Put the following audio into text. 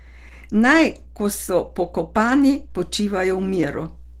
Naj, ko so pokopani, počivajo v miru.